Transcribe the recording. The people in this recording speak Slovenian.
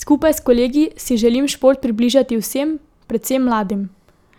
Skupaj s kolegi si želim šport približati vsem, predvsem mladim.